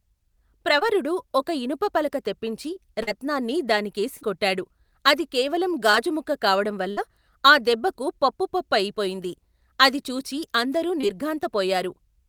ప్రవరుడు ఒక ఇనప పలక తెప్పించి రత్నాన్ని దానికేసి కొట్టాడు అది కేవలం గాజుముక్క కావడంవల్ల ఆ దెబ్బకు పప్పు పప్పయిపోయింది అది చూచి అందరూ నిర్ఘాంతపోయారు.